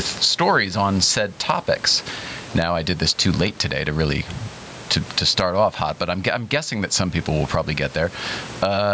with stories on said topics. Now I did this too late today to really to, to start off hot, but I'm I'm guessing that some people will probably get there. Uh,